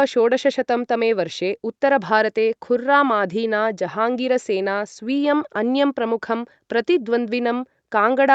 षोडशशतं तमे वर्षे उत्तरभारते खुर्रामाधीना जहाङ्गीरसेना स्वीयम् अन्यं प्रमुखं प्रतिद्वन्द्विनं